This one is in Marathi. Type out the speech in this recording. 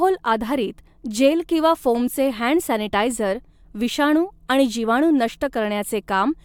आधारित जेल किंवा फोमचे हँड सॅनिटायजर, विषाणू आणि जिवाणू नष्ट करण्याचे काम